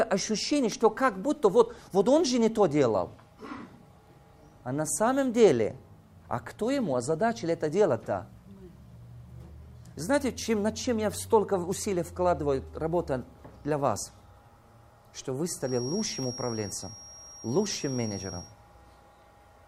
ощущение, что как будто вот, вот он же не то делал. А на самом деле, а кто ему озадачил это дело-то? Знаете, чем, над чем я столько усилий вкладываю, работа для вас? Что вы стали лучшим управленцем, лучшим менеджером.